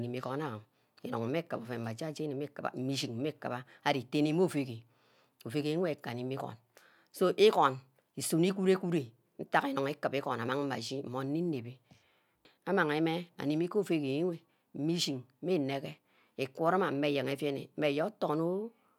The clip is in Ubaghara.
nimah inug mmeh ikuba oven ja-jeni mmeh ikuba mme ishin mme ikuba ari tene mmeh iuagi, iuagi mme ikana mme igon, so igon isunor igu-guneh ntack inung ikbor igon amang mmeh ashi mme onor inep-bi amagi mmeh amimi ke iuack enwe mme ishin mme inege, ikunaha mme eyen evimi mme oton oh,